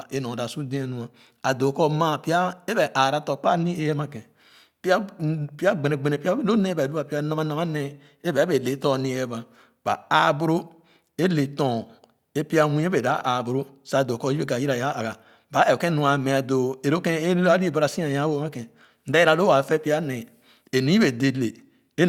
énor a lo da su dé nu a de an nua a doo kɔ maa pya éba aa tɔ̃ kpa a li aa-ma kèn pya m pya gbene gbene lo nee ba loa nama nama nee e ba bee le tɔ̃ a ni-ee ama ba aaboro é le tɔn é pya nwii e bee da aa boro sa doo kɔ yebe ka yiraya a aaga ba ɛp kèn nu a mieah doo é lo ken é ali bara si a nya wo ama ken leera loo a fɛ pya nee é nu bee dé le é